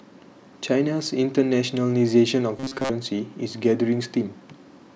China's internationalisation of its currency is gathering steam